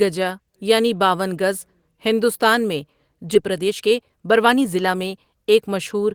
یعنی باون گز، ہندوستان میں پردیش کے بروانی ضلع میں ایک مشہور